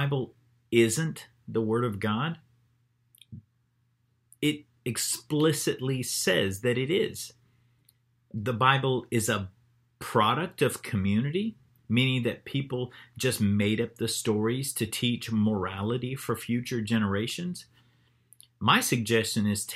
Bible isn't the Word of God? It explicitly says that it is. The Bible is a product of community, meaning that people just made up the stories to teach morality for future generations? My suggestion is